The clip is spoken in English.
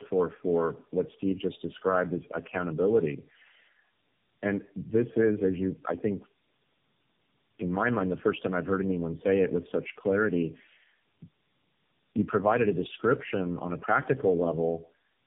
metaphor for what Steve just described as accountability? And this is, as you, I think, in my mind, the first time I've heard anyone say it with such clarity. You provided a description on a practical level